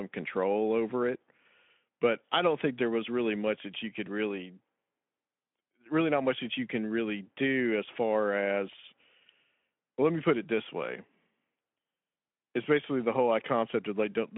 control over it. But I don't think there was really much that you could really, really not much that you can really do as far as, well, let me put it this way. It's basically the whole concept of like don't